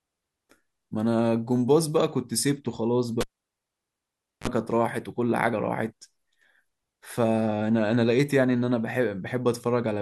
ما انا الجمباز بقى كنت سيبته خلاص بقى كانت راحت وكل حاجة راحت فانا انا لقيت يعني ان انا بحب بحب اتفرج على